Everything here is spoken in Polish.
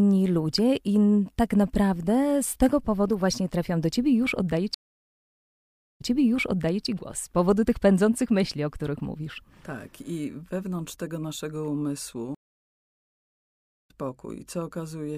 inni ludzie i tak naprawdę z tego powodu właśnie trafiam do ciebie i już oddaję ci głos. Z powodu tych pędzących myśli, o których mówisz. Tak i wewnątrz tego naszego umysłu spokój, co okazuje